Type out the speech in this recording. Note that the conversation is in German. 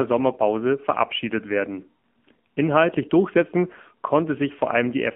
Sommerpause verabschiedet werden. Inhaltlich durchsetzen konnte sich vor allem die